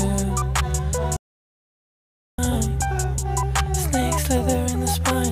pine Snakes slither in the spine,